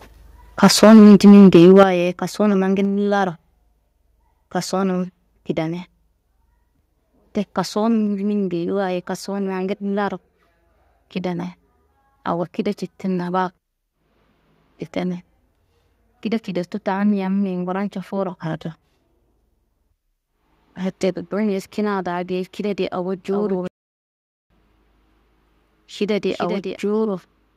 kasunun dimin geyiwa ye kasunumma ngillaro kasunum kidene, ca kasunum dimin geyiwa ye kasunumma ngillaro kidene awo kida cittinna baa. Kida kidetu taan yammi nguronca fuwuro karado. Wote gullu njedikina daa geyi kida di awo jowuro kida di awo jowuro